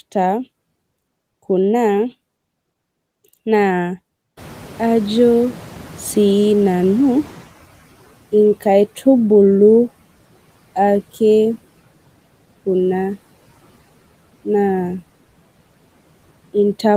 kuna naa ajo sii nanu inkaitubulu ake kuna naa